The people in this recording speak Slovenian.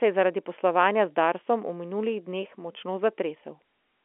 se je zaradi poslovanja z Darsom v minulih dneh močno zatresel.